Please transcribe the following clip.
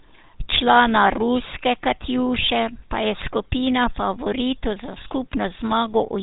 člana ruske Katjuše pa je skupina favoritov za skupno zmago